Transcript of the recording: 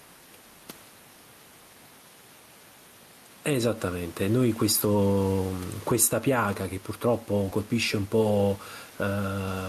Esattamente, noi questo, questa piaga che purtroppo colpisce un po' eh,